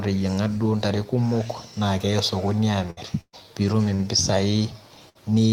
oteiyanga duo ntare kumok neya sokoni pee etum impasai